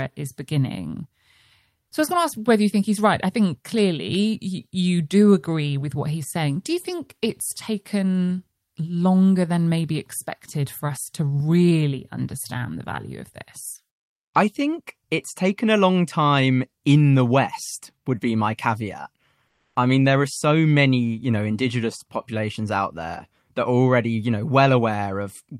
is beginning. So I was going to ask whether you think he's right. I think clearly you, you do agree with what he's saying. Do you think it's taken longer than maybe expected for us to really understand the value of this? I think it's taken a long time in the West, would be my caveat. I mean, there are so many, you know, indigenous populations out there that are already, you know, well aware of